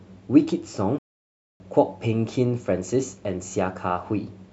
Wykidd Song Kwok Peng Kin Francis and Sia Kah Hui